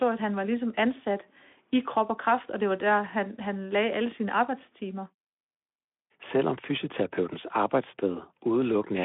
Han var ligesom ansat i krop og kraft, og det var der, han, han lagde alle sine arbejdstimer. Selvom fysioterapeutens arbejdssted udelukkende er